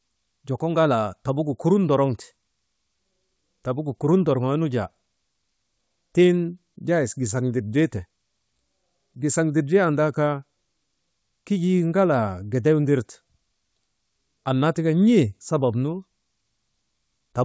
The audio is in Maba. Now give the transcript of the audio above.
joko gaŋlaa tadugu kurut, tabugu kurut dorŋoonum jaan tiŋ gisak ndriite, giyak ndridriyaandaa kaa kijii ŋalaa gedew ndirte, annaa tika n̰ee sabab nu